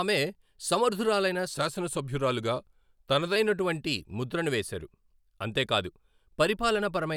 ఆమె సమర్థురాలైన శాసనసభ్యురాలుగా తనదైనటువంటి ముద్రను వేశారు అంతే కాదు, పరిపాలన పరమైన